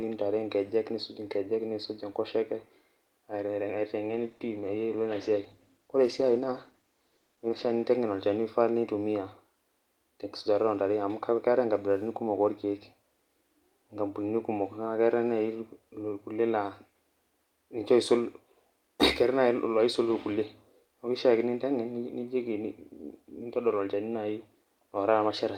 nisuk enkosheke nisuj nkekej peyiolou inasiai, ore enkae na kishaa pintengen olchani oigaa nitumia tenkisujata ontare amu keetae nkabilaitin kumok nkampunini orkiek yiolobrkuilie, keetai nai likae oisul irkulie nintadol nai tolduka olchani oaraa